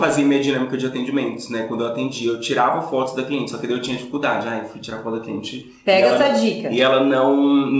fazia minha dinâmica de atendimentos, né? Quando eu atendia, eu tirava fotos da cliente, só que daí eu tinha dificuldade. Ah, eu fui tirar foto da cliente. Pega ela, essa dica. E ela não,